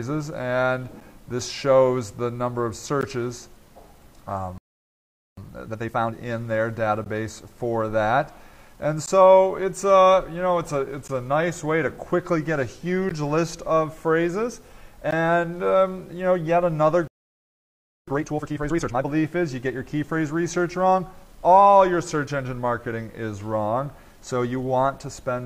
and this shows the number of searches um, that they found in their database for that. And so it's a, you know, it's a, it's a nice way to quickly get a huge list of phrases and um, you know, yet another great tool for key phrase research. My belief is you get your key phrase research wrong, all your search engine marketing is wrong. So you want to spend